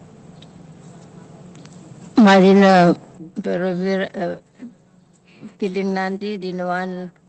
madina varavirai kiling nandi dina wan